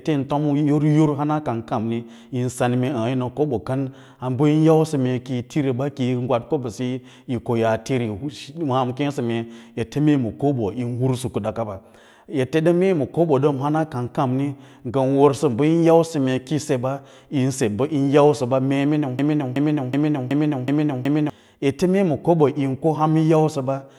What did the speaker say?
ete yin tom yur yur hana kan kamni yin sen mee əə̃ əə̃ yi ma kobo kən bə yín yausə mee ko yi tiri ba, kiyi gwaɗ kobo siyi yi ko yaa tiri siyo maa ən kesə mee yi ma kobo yin hursə kuda kaba, ete ɗən mee yi ma kobo ɗən hana kan kamni ngən wərsə ɓə yin yausə mee ki yise ɓa yinse ɓa yin yausal ɓa, mee miniu ete mee yi ona kobo yi koa ham yin yausə ɓa.